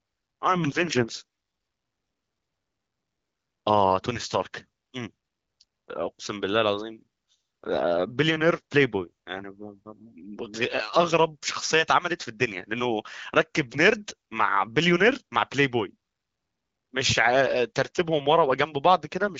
ام فينجنس اه توني ستارك أمم، اقسم بالله العظيم بليونير بلاي بوي يعني ب- ب- اغرب شخصيه اتعملت في الدنيا لانه ركب نيرد مع بليونير مع بلاي بوي مش ع- ترتيبهم ورا وجنب بعض كده مش